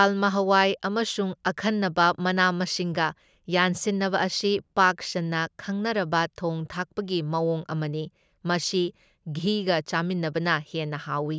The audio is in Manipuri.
ꯗꯥꯜꯃꯥ ꯍꯋꯥꯏ ꯑꯃꯁꯨꯡ ꯑꯈꯟꯅꯕ ꯃꯅꯥ ꯃꯁꯤꯡꯒ ꯌꯥꯟꯁꯤꯟꯅꯕ ꯑꯁꯤ ꯄꯥꯛ ꯁꯟꯅ ꯈꯪꯅꯔꯕ ꯊꯣꯡ ꯊꯥꯛꯄꯒꯤ ꯃꯋꯣꯡ ꯑꯃꯅꯤ, ꯃꯁꯤ ꯘꯤꯒ ꯆꯥꯃꯤꯟꯅꯕꯅ ꯍꯦꯟꯅ ꯍꯥꯎꯢ꯫